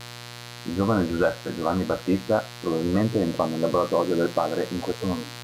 Il giovane Giuseppe Giovanni Battista probabilmente entrò nel laboratorio del padre in questo momento.